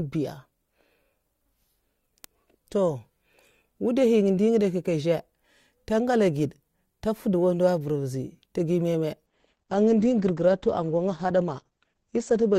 biya'a wudahinga ndè ngidè kyèkyè azhè ntè ngala gèd, ntè nfwud wandawa mah mvazhi ntè gi mèmèmè nga ndè gra ntè thud ngwa nga nhada mah ngisak